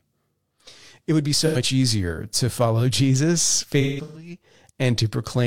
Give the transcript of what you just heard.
It would be so much easier to follow Jesus faithfully and to proclaim